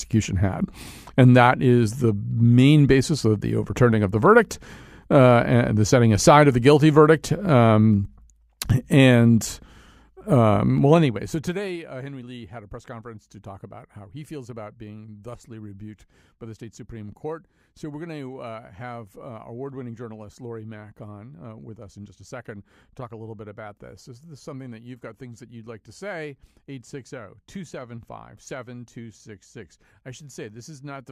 prosecution had. And that is the main basis of the overturning of the verdict uh, and the setting aside of the guilty verdict. Um, and um, well, anyway, so today uh, Henry Lee had a press conference to talk about how he feels about being thusly rebuked by the state Supreme Court. So we're going to uh, have uh, award winning journalist Lori Mack on uh, with us in just a second, talk a little bit about this. Is this something that you've got things that you'd like to say? 860 275 7266. I should say, this is not the